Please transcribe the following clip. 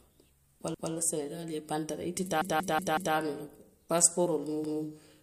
walla senegaali ye banta la i ti taa noo, paasipooroo mu